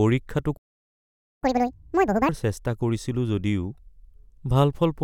পৰীক্ষাটো কৰিবলৈ মই বহুবাৰ চেষ্টা কৰিছিলোঁ যদিও ভাল ফল